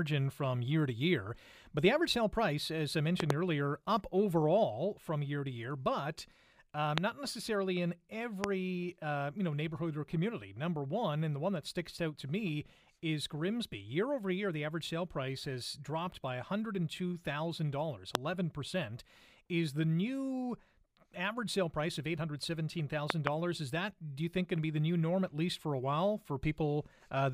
margin from year to year. But the average sale price, as I mentioned earlier, up overall from year to year, but um, not necessarily in every uh, you know neighborhood or community. Number one, and the one that sticks out to me is Grimsby. Year over year, the average sale price has dropped by $102,000, 11%. Is the new average sale price of $817,000, is that, do you think, going to be the new norm, at least for a while, for people uh,